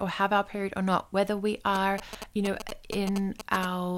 or have our period or not, whether we are, you know, in our